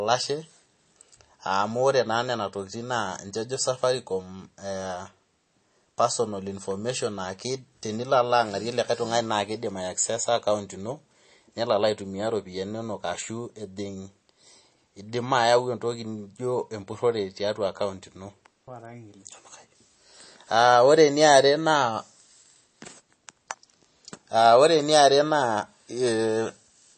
olalashe amu ore naa nena tokiting naa ninche ejo Safaricom personal information naa tinilo alaang'arie likai tung'ani naa kiidim aiakseesa account ino nelo alalo aitumia iropiyiani inonok ashu idim ayau entoki naijo emburhore tiatua account ino Ore eniare naa